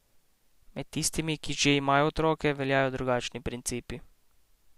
Med tistimi, ki že imajo otroke, veljajo drugačni principi.